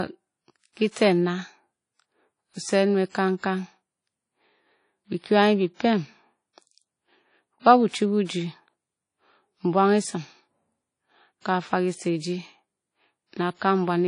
kitcen na. osed me kangkang, bi kwu anyè byi pem, a-a buchi bujii mbuag esim ka fa kise ejii n da kam buan